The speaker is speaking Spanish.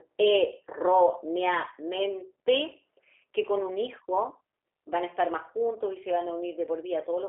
erróneamente que con un hijo van a estar más juntos y se van a unir de por vida. Todo lo